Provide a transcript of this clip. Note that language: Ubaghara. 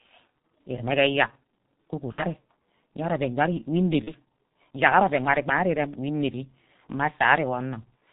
ime ke eyerk ku uguru arear, ye ari oven wu inepbi, jack ari oven wor ari ireme wu inep mme asia ari mme onor